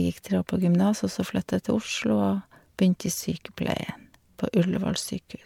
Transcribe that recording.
Jeg gikk tre år på gymnas, og så flytta jeg til Oslo og begynte i sykepleien på Ullevål sykehus.